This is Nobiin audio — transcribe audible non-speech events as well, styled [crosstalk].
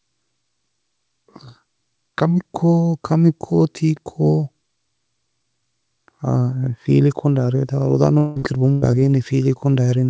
Cami eko cami eko tiy ko [hesitation] فيل ekon darin ta rotan log فيل ka erbiemo لكن فيل ekon darin